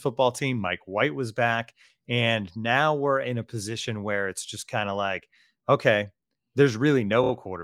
football team. Mike White was back. And now we're in a position where it's just kind of like, okay, there's really no